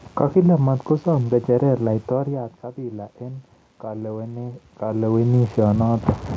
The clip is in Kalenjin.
Kakile matkosom ng'echeret laitoryat Kabila eng kalewenisyenoto